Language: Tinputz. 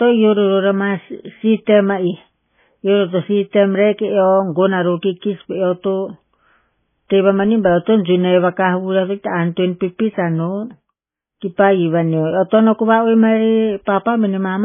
to ioh ror ama si tem a i, ioh roh si tem reh keo gon aru o kikis pe eo ta teh va mani ba eo to junev akah vur eo to ita antoen pipit ano. Ki pa hiv aneo, eo to no ko va oeh ma ere papa mene mama.